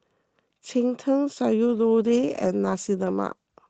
Cheng Tng Sayur Lodeh and Nasi Lemak